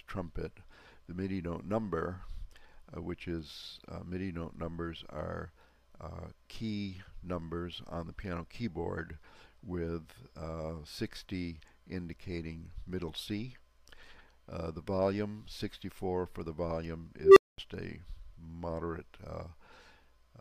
trumpet. The MIDI note number, uh, which is uh, MIDI note numbers are uh, key numbers on the piano keyboard with uh, 60 indicating middle C. Uh, the volume, 64 for the volume, just a moderate uh,